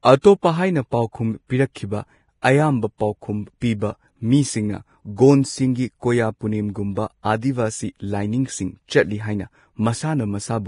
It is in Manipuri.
ꯑꯇꯣꯞꯄ ꯍꯥꯏꯅ ꯄꯥꯎꯈꯨꯝ ꯄꯤꯔꯛꯈꯤꯕ ꯑꯌꯥꯝꯕ ꯄꯥꯎꯈꯨꯝ ꯄꯤꯕ ꯃꯤꯁꯤꯡꯅ ꯒꯣꯟꯗꯁꯤꯡꯒꯤ ꯀꯣꯌꯥ ꯄꯨꯅꯦꯝꯒꯨꯝꯕ ꯑꯥꯗꯤꯋꯥꯁꯤ ꯂꯥꯏꯅꯤꯡꯁꯤꯡ ꯆꯠꯂꯤ ꯍꯥꯏꯅ ꯃꯁꯥꯅ ꯃꯁꯥꯕꯨ